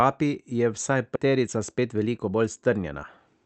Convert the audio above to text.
etapi je vsaj peterica spet veliko bolj strnjena.